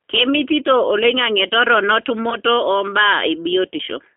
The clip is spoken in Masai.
kemitito oloingange torono tumoto ombaa ebiotisho.